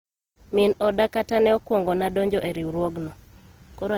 min oda kata ne okuongona donjo e riwruogno